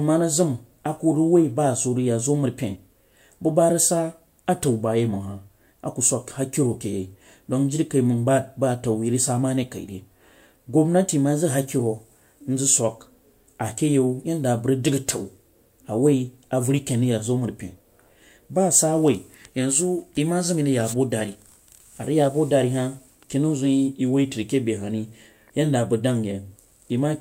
ma zam ku rig wuh bu zang asah yeh za rig yak zo a mari pan bu ba rig sah ataou ba yeh mang a ku suk hakkeri keh yeh nijikaimang ba ku ma sah gwabnati ma zang hakeri nzang sok a keh yau ba bang rig dang atom a wuti avari kan rih yak zi a mari rig atan a wuh avari kan ri yazo, amari pen ba sah a wuh yeh zanf yeh ma zam a yeh rig yah bu dari a rig yah bu dori hah keh nau zeun yeh wuh tri a keh bei hah ri yen da amang dang yeh wuh tri a keh bei hah ri, yen da amang dan yeh yeh ma